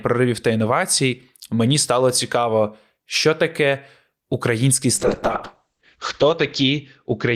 проривів та інновацій, мені стало цікаво, що таке український стартап хто такі